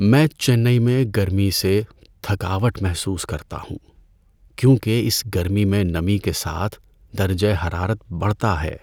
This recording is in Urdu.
میں چنئی میں گرمی سے تھکاوٹ محسوس کرتا ہوں کیونکہ اس گرمی میں نمی کے ساتھ درجہ حرارت بڑھتا ہے۔